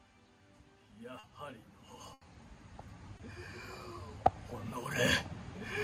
たやはりのこ